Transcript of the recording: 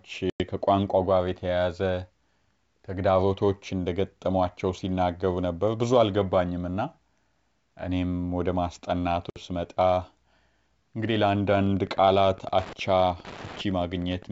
ከቋንቋ ጋር የተያያዘ ተግዳሮቶች እንደገጠሟቸው ሲናገሩ ነበር። ብዙ አልገባኝምና እኔም ወደ ማስጠናቱ ስመጣ እንግዲህ ለአንዳንድ ቃላት አቻ ፍቺ ማግኘት